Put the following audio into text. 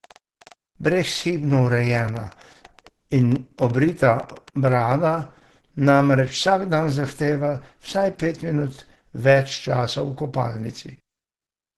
Brezhibno urejena in obrita brada namreč vsak dan zahteva vsaj pet minut več časa v kopalnici.